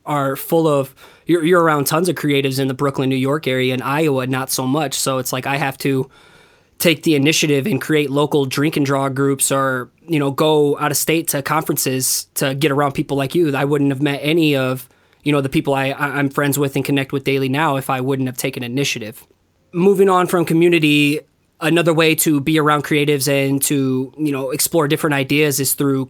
are full of you're you're around tons of creatives in the Brooklyn, New York area, and Iowa not so much. So it's like I have to take the initiative and create local drink and draw groups or you know go out of state to conferences to get around people like you. I wouldn't have met any of you know the people I I'm friends with and connect with daily now if I wouldn't have taken initiative. Moving on from community, another way to be around creatives and to you know explore different ideas is through